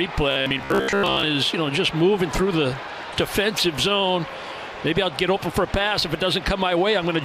replay. I mean, Bergeron is, you know, just moving through the defensive zone. Maybe I'll get open for a pass. If it doesn't come my way, I'm going to